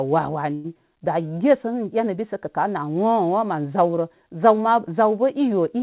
wa'wa' ani. Da gesə ən enə bi səkə nə woah woah woah mən zawrə. Zaw ma zaw bə i yo'